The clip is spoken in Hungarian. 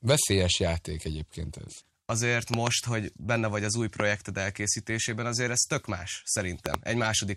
Veszélyes játék egyébként ez. Azért most, hogy benne vagy az új projekted elkészítésében, azért ez tök más, szerintem. Egy második